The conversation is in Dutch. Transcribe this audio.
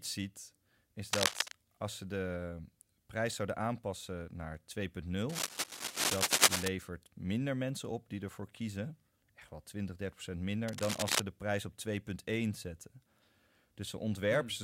ziet, is dat als ze de prijs zouden aanpassen naar 2.0, dat levert minder mensen op die ervoor kiezen. Echt wel 20, 30 procent minder dan als ze de prijs op 2.1 zetten. Dus ze ontwerpen hmm. ze